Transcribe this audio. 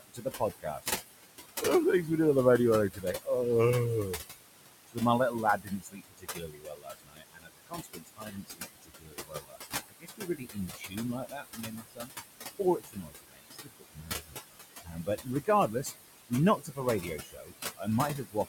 to the podcast. Oh, things we did on the radio early today. Oh. So my little lad didn't sleep particularly well last night, and as a consequence, I didn't sleep particularly well last night. I guess we're really in tune like that, me and my son. Or it's the noise he makes. Difficult to know, isn't it? Um, but regardless, we knocked up a radio show. I might have